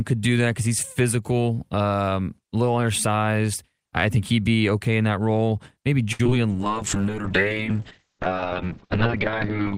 could do that because he's physical, um, a little undersized. I think he'd be okay in that role. Maybe Julian Love from Notre Dame, um, another guy who